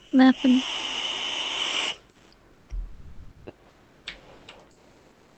Nothing.